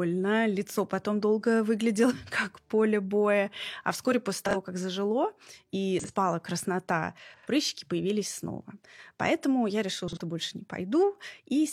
больно, лицо потом долго выглядело как поле боя, а вскоре после того, как зажило и спала краснота, прыщики появились снова. Поэтому я решила, что больше не пойду, и с